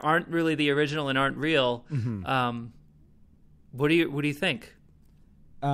aren't really the original and aren't real, mm-hmm. um, what do you what do you think?